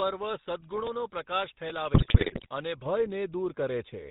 પર્વ સદ્ગુણોનો પ્રકાશ ફેલાવે છે અને ભયને દૂર કરે છે.